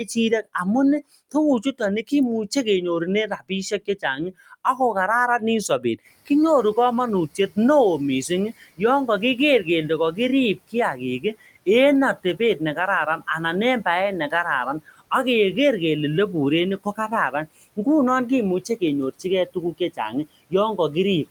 kechirek amuni tuguchoton kimuche kenyorunen rapishek chechang ii akokararanit sobet kinyoru komonutiet neoo mising yoon kokiker kele kokirib kiagiki en otebet nekararan anan en baet nekararan akeker kele ele iburen kokararan ngunon kimuche kenyorchikee tuguk chechang yoon kokirib